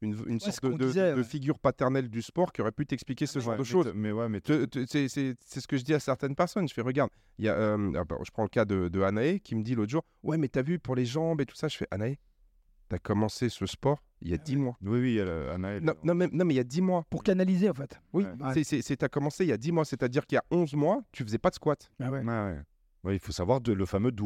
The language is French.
une, sorte de, figure paternelle du sport qui aurait pu t'expliquer ah, ce genre de choses. Mais ouais, mais c'est ce que je dis à certaines personnes. Je fais, regarde, y a, euh, ah, bah, je prends le cas de, de qui me dit l'autre jour, ouais, mais t'as vu pour les jambes et tout ça. Je fais, Anaé, t'as commencé ce sport il y a 10 ah mois. Oui, oui, euh, Non, mais, il y a 10 mois. Pour canaliser, en fait. Oui, c'est t'as commencé il y a 10 mois. C'est-à-dire qu'il y a 11 mois, tu faisais pas de squat. il faut savoir de, le fameux d'où